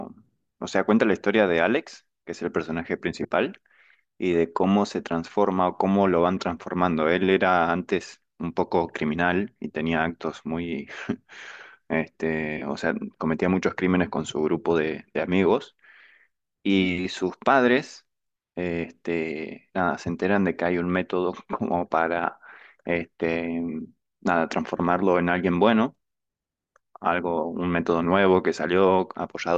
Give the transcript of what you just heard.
o sea, cuenta la historia de Alex, que es el personaje principal, y de cómo se transforma o cómo lo van transformando. Él era antes un poco criminal y tenía actos muy, este, o sea, cometía muchos crímenes con su grupo de, de amigos. Y sus padres, este, nada, se enteran de que hay un método como para, este, nada, transformarlo en alguien bueno algo, un método nuevo que salió apoyado